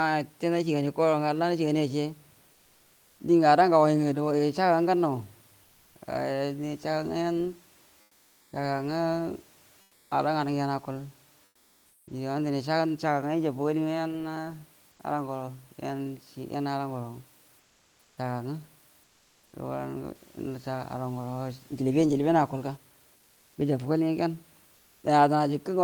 a wute koro ngə halla na shigaiya ashe dingə ada ngagai ngə dugai shaga ngannau aa di shaga nga-yau-shaga nga yau ada ngnai akul yo dire shaga nga ijatali nga yau ala nguru yan ala u-guro shaga nga ala nguro njiliben-njiliben akulga gəjafagali nga gan haga jikə